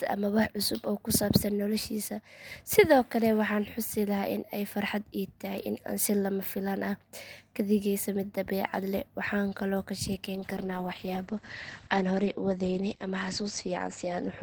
sidoo kale waxaan xusi lahaa in ay farxad ii tahay in aan si lama filaan ah ugu kulanno suuqa taasoo sheekada ka dhigeysa mid dabeecad leh waxaan kaloo ka sheekeyn karnaa waxyaabo aan horey u wadaagnay ama xasuus fiican si aan u